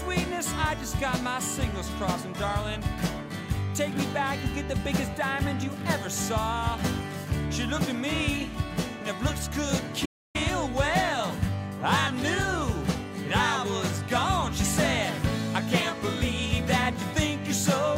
got my signals crossing, darling. Take me back and get the biggest diamond you ever saw. She looked at me, and if looks could kill, well, I knew that I was gone. She said, I can't believe that you think you're so